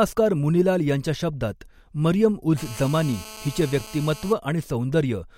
इतिहासकार मुनीलाल यांच्या शब्दात, 'मरियम उझ जमानी हिचे व्यक्तिमत्त्व आणि सौंदर्य